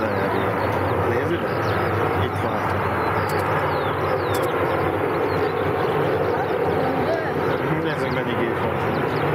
Lauda Évre? Itt vártam. Nézzük, meddig évfajtunk.